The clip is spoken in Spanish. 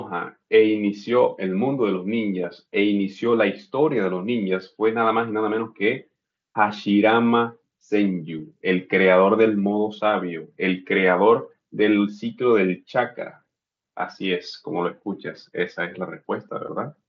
e inició el mundo de los ninjas, e inició la historia de los ninjas, fue nada más y nada menos que Hashirama Senju, el creador del modo sabio, el creador del ciclo del chakra. Así es, como lo escuchas, esa es la respuesta, ¿verdad?